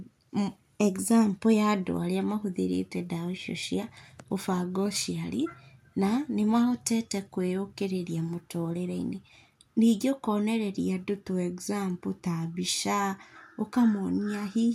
example ya andũ arĩa mahũthĩrĩte ndawa icio cia gũbanga ũciari na nĩ mahotete kwĩũkĩrĩria mũturĩre-inĩ. Ningĩ ũkoonereria andũ tũ example ta mbica, ũkamoonia, hihi